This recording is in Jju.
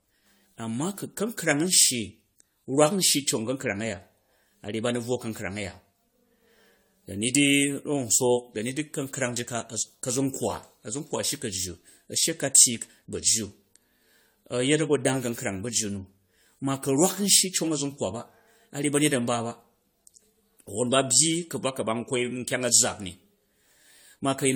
a̱mma ku ka̱nkrang a̱n shyi rwak n shyi cong ka̱nkrang a̱ya, ba n bu wo ka̱nkrang a̱ya. Daniryok njor di ka̱nkarang jit ka ka̱zunkwa, kaz a̱zunkwa a̱ shyi kajju a̱ shyi a̱katyyi ba̱jju, a̱yet a̱gba̱dong ka̱nkrang ba̱jju na, ma ku rwak n shyi cong a̱zunkwa ba, anyi ba̱nyet an ba ba, a̱won ba̱ byyi ka̱buwa ka ban nkwai nkyang a̱ zaap ni, ma ku̱ a̱yin